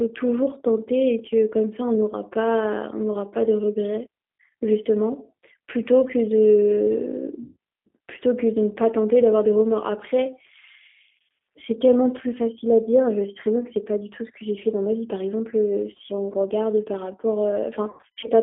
faut toujours tenter et que comme ça on n'aura pas, on n'aura pas de regrets, justement, plutôt que de, plutôt que de ne pas tenter d'avoir des remords. Après, c'est tellement plus facile à dire. Je sais très bien que c'est pas du tout ce que j'ai fait dans ma vie. Par exemple, euh, si on regarde par rapport, euh, enfin, je sais pas